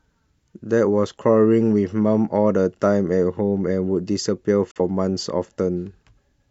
dad was quarrelling with mum all the time at home and would disappear from months often